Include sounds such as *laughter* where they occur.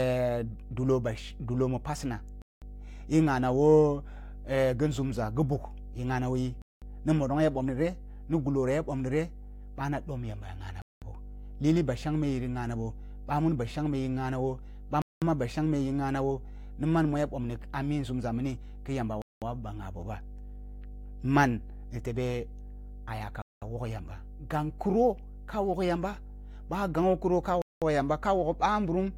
*hesitation* dulo basu dulo mu passina yin ngha na boh ghi nzumza ghi bug in ngua na be yi ni mollong bomni reh ni gullo ya ɓomni reh bana dom yamba ya ngha na ɓoh lilih bah shengme yiri ngha na boh banu ba shangme yiri ngha boh bamma ba shangme jiri ngha na boh na man ma ya bom ni ah mu nzumza mini ki yamba ya wawu ba nghi boh ba man ni tebe aya ka wog yamba gham kro ka woh yamba ɓah gbangha kro ka mog yamba ka wog ɓa nburum